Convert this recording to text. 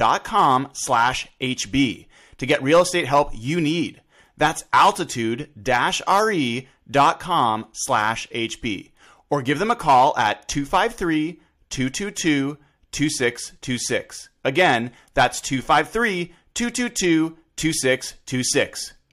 slash HB to get real estate help you need. That's altitude-re.com slash HB or give them a call at 253 222 2626. Again, that's 253 222 2626.